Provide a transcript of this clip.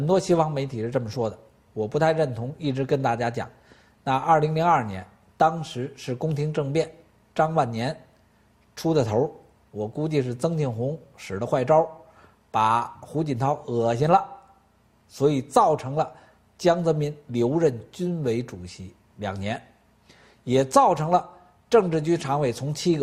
多西方媒体是这么说的，我不太认同。一直跟大家讲，那二零零二年，当时是宫廷政变，张万年出的头，我估计是曾庆红使的坏招，把胡锦涛恶心了，所以造成了江泽民留任军委主席两年，也造成了政治局常委从七个